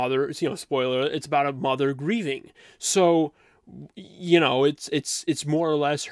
mother. You know, spoiler. It's about a mother grieving. So you know it's it's it's more or less